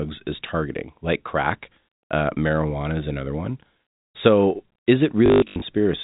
is targeting, like crack. Uh, marijuana is another one. So, is it really a conspiracy